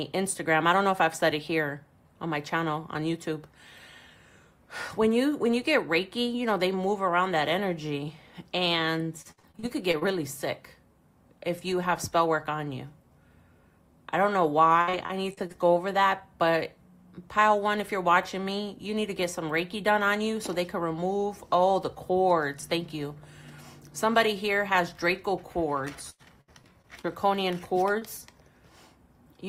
Instagram. I don't know if I've said it here on my channel on YouTube. When you when you get Reiki, you know, they move around that energy and you could get really sick if you have spell work on you. I don't know why I need to go over that, but pile one, if you're watching me, you need to get some Reiki done on you so they can remove all oh, the cords. Thank you. Somebody here has Draco cords, draconian cords. You